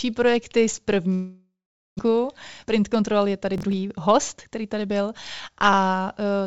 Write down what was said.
projekty z prvního ročníku. Print Control je tady druhý host, který tady byl. A eh,